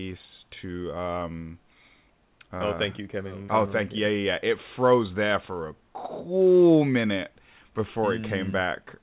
peace" to. Um, oh, uh, oh, thank you, Kevin. Oh, thank you. Yeah, yeah, yeah. It froze there for a cool minute before mm. it came mm. back.